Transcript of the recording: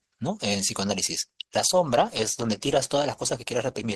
¿no? En psicoanálisis. La sombra es donde tiras todas las cosas que quieras reprimir.